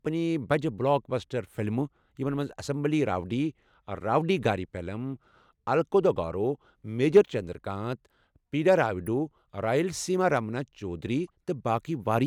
company بجہِ blockbuster فلمہٕ یِمَن منٛز assembly rowdy, rowdy Gari Pellam, Alludu Garu, major Chandrakanth, Pedarayudu, Rayalaseema Ramanna Chowdary, تہٕ باقٕے واریاہ